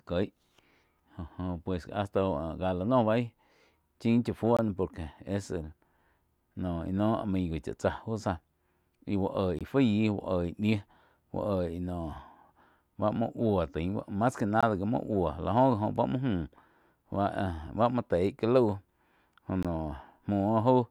kieh joh-joh pues hasta gá láh noh bei chin cha fuo noh por que es el no íh noh amigo chá tsáh jauh záh ih bu oih faí uh oig ñiu uh oig noh báh muo buoh tain mas que nada gi muoh buoh la joh gi oh báh muo muh báh muoh teih ca lau jho noh muoh oh jau